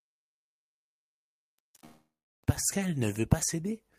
reconnaît l'autorité du nouveau Pontife Pascal ne veut pas céder.